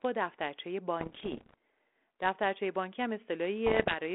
با دفترچه بانکی دفترچه بانکی هم اصطلاحی برای